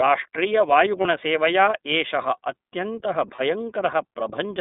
राष्ट्रीयवायुगुणसेवया, एषः अत्यन्तः भयङ्करः प्रभञ्जनः